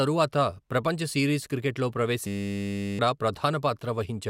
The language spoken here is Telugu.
తరువాత ప్రపంచ సీరీస్ క్రికెట్లో ప్రవేశించి అక్కడ ప్రధాన పాత్ర వహించాడు.